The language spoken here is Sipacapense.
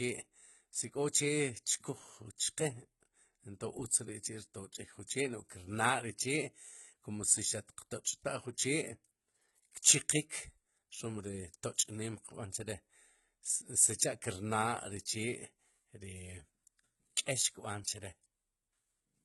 chee si k'o che tchkuj chqe ento utz ri'chi'rtoch'ik jun chee no'j kirnaa ju chee kum si xaq tiq toch'ta'jun chee kchiqiq rom ri toch'neem qb'an chre'sicha'kir naa ri chee ri k'eex kb'aan chere'.